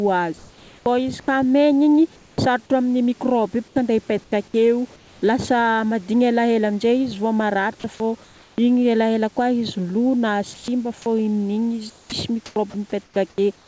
azy. Fô izy ka maigny igny sarotro amin'io microbe io boko handeha hipetaka akeo, lasa mahadigny elaela aminjay izy vô maratra. Igny elaela koa izy lò na simba fô inoninona izy tsy microbe mipetaka ake,